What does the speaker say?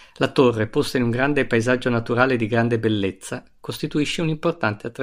La torre, posta in un paesaggio naturale di grande bellezza, costituisce un'importante